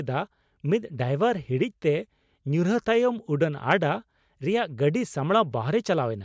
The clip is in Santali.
ᱠᱮᱫᱟ ᱢᱤᱫ ᱰᱟᱭᱵᱚᱨᱟᱜ ᱦᱤᱲᱤᱡᱛᱮ ᱧᱩᱨᱦᱟᱹ ᱛᱟᱭᱚᱢ ᱩᱰᱟᱹᱱ ᱟᱰᱟ ᱨᱮᱭᱟᱜᱜᱟᱹᱰᱤ ᱥᱟᱢᱲᱟᱣ ᱵᱟᱦᱨᱮ ᱪᱟᱞᱟᱣ ᱮᱱᱟ